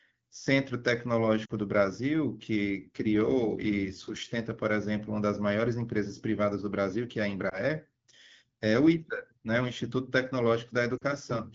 centro tecnológico do Brasil, que criou e sustenta, por exemplo, uma das maiores empresas privadas do Brasil, que é a Embraer, é o ITA, né? O Instituto Tecnológico da Educação,